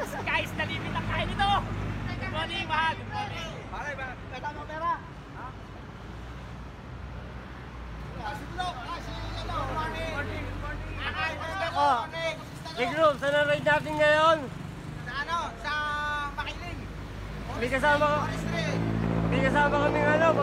ako. Big Room, saan ang ride natin ngayon? Sa ano? Sa Makiling. May kasama ko. May kasama kami ng ano,